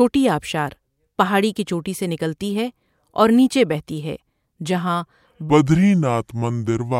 چھوٹی آبشار پہاڑی کی چوٹی سے نکلتی ہے اور نیچے بہتی ہے جہاں بدری ناتھ مندر